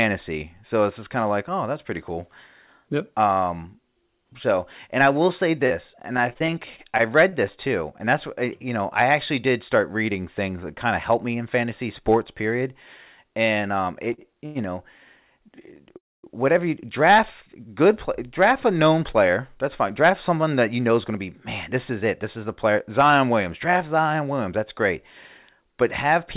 fantasy. So it's just kind of like, oh, that's pretty cool. Yep. Um. So, and I will say this, and I think I read this too, and that's what you know. I actually did start reading things that kind of helped me in fantasy sports. Period. And um, it you know, whatever you draft, good play, draft a known player. That's fine. Draft someone that you know is going to be man. This is it. This is the player. Zion Williams. Draft Zion Williams. That's great but have